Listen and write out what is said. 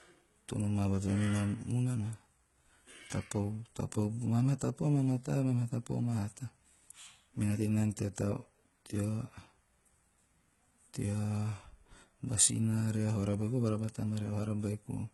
to noma bata minana bono munana. Tapau maa meha tapau amaa mataa, maa meha tapau amaa hata. Me na tei nana tea ba sina ria vahara beiko bara ba taima ria vahara beiko.